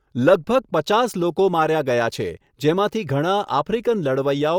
લગભગ પચાસ લોકો માર્યા ગયા છે, જેમાંથી ઘણા આફ્રિકન લડવૈયાઓના